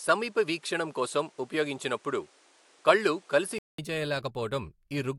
సమీప వీక్షణం కోసం ఉపయోగించినప్పుడు, కళ్ళు కలిసి పనిచేయలేకపోవడం ఈ